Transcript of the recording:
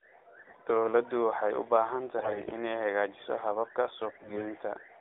Dawladdu waxay u baahan tahay inay hagaajiso hababka suuq-geynta.